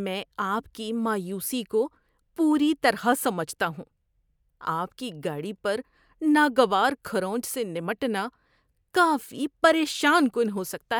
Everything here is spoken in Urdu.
میں آپ کی مایوسی کو پوری طرح سمجھتا ہوں۔ آپ کی گاڑی پر ناگوار کھرونچ سے نمٹنا کافی پریشان کن ہو سکتا